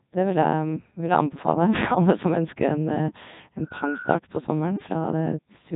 det vil jeg vil jeg anbefale alle som ønsker en en pangstart på sommeren fra det sure,